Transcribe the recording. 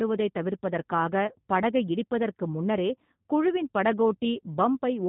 ஏற்படுவதைத் தவிர்ப்பதற்காக, படகை இடிப்பதற்கு முன்னரே குழுவின் படகோட்டி பம்பை